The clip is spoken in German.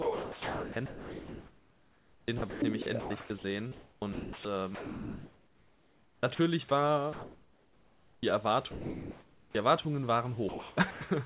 wollte, und zwar The Handmaiden. Den habe ich nämlich ja. endlich gesehen. Und ähm, natürlich war die Erwartung, die Erwartungen waren hoch.